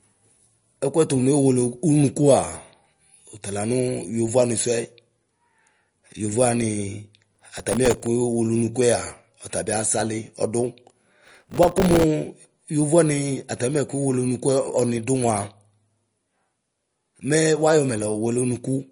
ɛkuɛtune welu unuka, ɔtala nua yovoani suɛ ;yovoanii ataniɛkuyo welunukuea, ɔtabiasali. Bua kumuru yovoani atanuɛkʋ welunukue ɔnidu mua, mɛɛ wuayɔ mɛ laowelenuku.